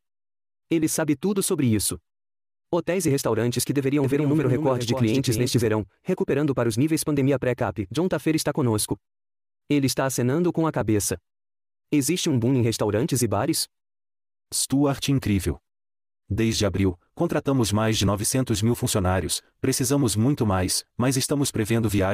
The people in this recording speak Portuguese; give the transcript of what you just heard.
Ele sabe tudo sobre isso. Hotéis e restaurantes que deveriam ver um número recorde de clientes neste verão, recuperando para os níveis pandemia pré-cap, John Taffer está conosco. Ele está acenando com a cabeça. Existe um boom em restaurantes e bares? Stuart incrível. Desde abril, contratamos mais de 900 mil funcionários, precisamos muito mais, mas estamos prevendo viagens